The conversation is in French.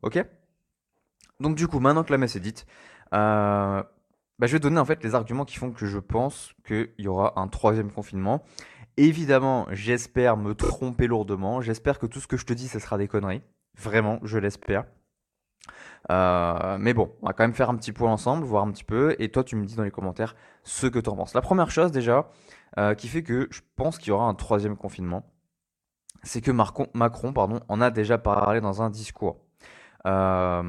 ok Donc du coup, maintenant que la messe est dite, euh, bah, je vais donner en fait les arguments qui font que je pense qu'il y aura un troisième confinement. Évidemment, j'espère me tromper lourdement, j'espère que tout ce que je te dis, ce sera des conneries, vraiment, je l'espère. Euh, mais bon, on va quand même faire un petit point ensemble, voir un petit peu, et toi tu me dis dans les commentaires ce que tu en penses. La première chose déjà, euh, qui fait que je pense qu'il y aura un troisième confinement, c'est que Macron pardon, en a déjà parlé dans un discours. Euh,